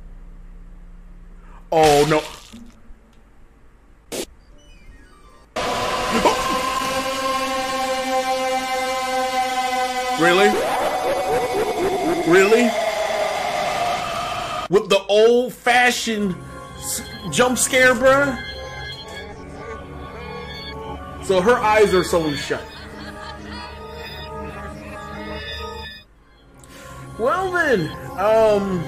Oh no. Really? Really? With the old fashioned jump scare, bruh? So her eyes are sewn shut. Well then, um,